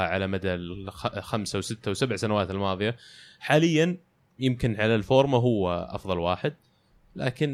على مدى الخمسه وسته وسبع سنوات الماضيه حاليا يمكن على الفورمه هو افضل واحد لكن